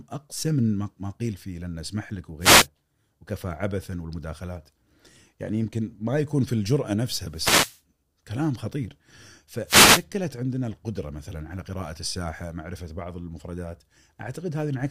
اقسى من ما قيل فيه لن اسمح لك وغيره وكفى عبثا والمداخلات يعني يمكن ما يكون في الجرأة نفسها بس كلام خطير فتشكلت عندنا القدرة مثلا على قراءة الساحة معرفة بعض المفردات أعتقد هذه انعكست